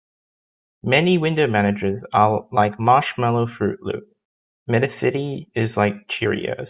Many window managers are like Marshmallow Froot Loops; Metacity is like Cheerios.